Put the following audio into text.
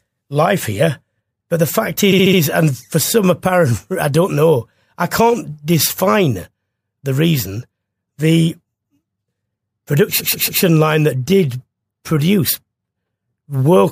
life here. But the fact is, and for some apparent, I don't know, I can't define the reason the production line that did produce world